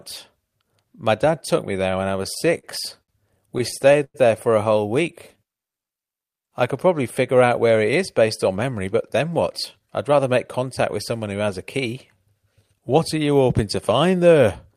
out. My dad took me there when I was six. We stayed there for a whole week. I could probably figure out where it is based on memory, but then what? I'd rather make contact with someone who has a key. What are you hoping to find there?